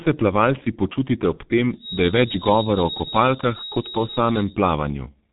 se plavalci počutite ob tem, da je več govora o kopalkah, kot pa o samem plavanju?